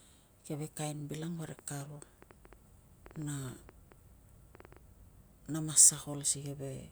keve kain bil ang parik ka ro na na mas sakol si keve